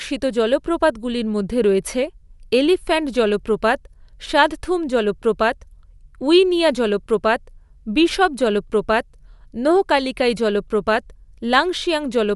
জলপ্রপাতগুলির মধ্যে রয়েছে এলিফ্যান্ট জলপ্রপাত, শাদথুম জলপ্রপাত, উইনিয়া জলপ্রপাত, বিশপ জলপ্রপাত, নোহ্‌কালিকাই জলপ্রপাত, লাংশিয়াং